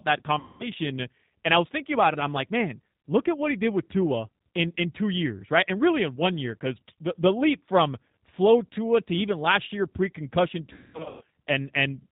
that conversation, and I was thinking about it. I'm like, man, look at what he did with Tua in in two years, right? And really in one year, because the the leap from flow Tua to even last year pre concussion Tua and and